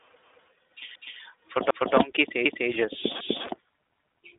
For donkeys' ages.